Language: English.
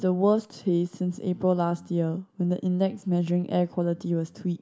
the worst haze since April last year when the index measuring air quality was tweaked